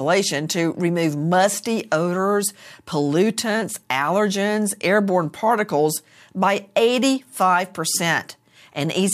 ventilation to remove musty odors, pollutants, allergens, airborne particles by 85%. An Easy